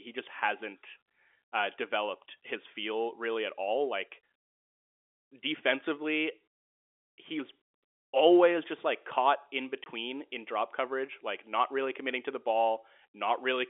he just hasn't uh, developed his feel really at all. Like defensively, he's always just like caught in between in drop coverage, like not really committing to the ball, not really